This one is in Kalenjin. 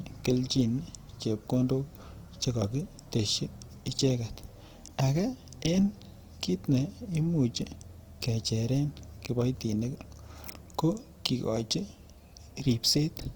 kelchin chepkondok che kokitesyi icheget. Agee en kit neimuch kecheren kiboitinik ii ko kigochi ribset